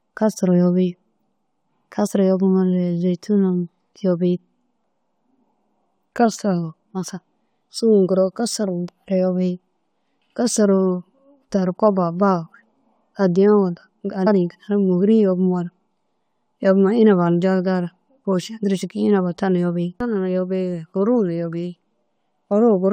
kasaru yobiĩ kasaru yobumoore zêtunu yobiĩ kasar sûgu ngiroo kasa ru yobiĩ kasaru kubba ba walla addiya walla gali gali ginna môgiri yobumoore. Iniba indoo gala kôša duro cikii. Iniba ta na yobiĩ hôru na yobiĩ hôru guru